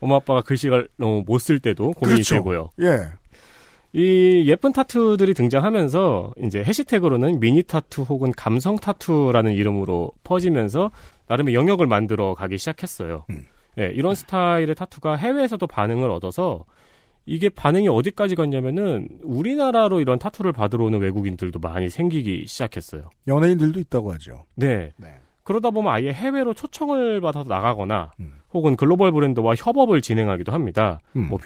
엄마 아빠가 글씨가 너무 못 쓸 때도 고민이 그렇죠. 되고요. 예. 이 예쁜 타투들이 등장하면서 이제 해시태그로는 미니 타투 혹은 감성 타투라는 이름으로 퍼지면서 나름의 영역을 만들어 가기 시작했어요. 음. 예, 이런 스타일의 타투가 해외에서도 반응을 얻어서 이게 반응이 어디까지 갔냐면은 우리나라로 이런 타투를 받으러 오는 외국인들도 많이 생기기 시작했어요. 연예인들도 있다고 하죠. 네. 네. 그러다 보면 아예 해외로 초청을 받아서 나가거나 음. 혹은 글로벌 브랜드와 협업을 진행하기도 합니다. 음. 뭐